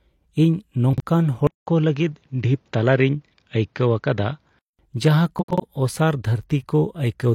ᱤᱧ ᱱᱚᱝᱠᱟᱱ ᱦᱚᱲᱠᱚ ᱞᱟᱹᱜᱤᱫ ᱰᱷᱤᱯ ᱛᱟᱞᱟᱨᱮᱧ ᱟᱹᱭᱠᱟᱹᱣ ᱟᱠᱟᱫᱟ ᱡᱟᱦᱟᱭ ᱠᱚ ᱚᱥᱟᱨ ᱫᱷᱟᱹᱨᱛᱤ ᱠᱚ ᱟᱹᱭᱠᱟᱹᱣ